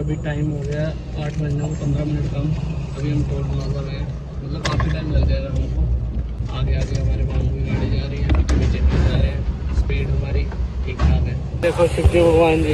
अभी टाइम हो गया आठ बजने को पंद्रह मिनट कम अभी हम टोल प्लाजा में मतलब काफ़ी टाइम लग जाएगा हमको आगे आगे हमारे बांगू की गाड़ी जा रही है पीछे जा रहे हैं स्पीड हमारी ठीक ठाक है देखो शिव जी भगवान जी